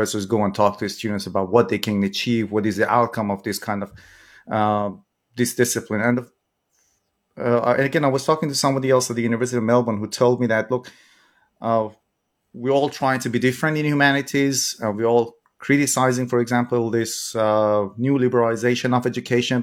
professors go and talk to students about what they can achieve, what is the outcome of this kind of uh, this discipline. And, uh, again, I was talking to somebody else at the University of Melbourne who told me that look, uh, we're all trying to be different in humanities. Uh, we're all criticizing, for example, this uh, neoliberalization of education,